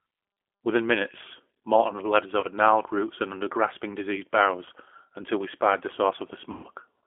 Within minutes, Morton had led us over gnarled roots and under grasping diseased boughs until we spied the source of the smoke.